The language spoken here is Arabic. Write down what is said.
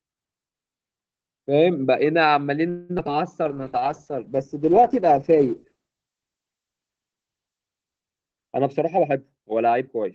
فاهم بقينا عمالين نتعثر نتعثر بس دلوقتي بقى فايق انا بصراحه بحبه هو لعيب كويس